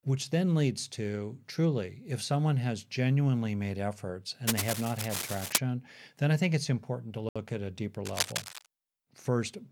which then leads to truly, if someone has genuinely made efforts and they have not had traction, then I think it's important to look at a deeper level. First,